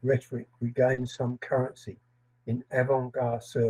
rhetoric regain some currency in avant-garde